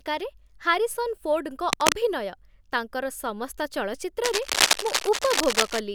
ଭୂମିକାରେ ହାରିସନ୍ ଫୋର୍ଡଙ୍କ ଅଭିନୟ ତାଙ୍କର ସମସ୍ତ ଚଳଚ୍ଚିତ୍ରରେ ମୁଁ ଉପଭୋଗ କଲି।